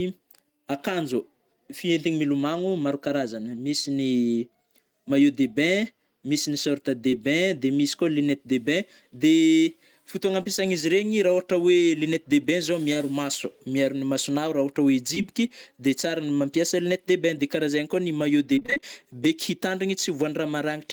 akanjo, fientigny milomano maro karazagny misy ny maillot de bain, misy sorte de bain de misy koa ny lunette de bain, de fotoagna ampiasaignizy regny rah ôhatra oe lunette de bain zao miaro maso, miaro ny masonao rah ôhatra oe hijiboky de tsara ny mampiasa lunette de bain de karahazegny koa ny maillot de bain beky hitandrigny tsy vôhagny raha marangitry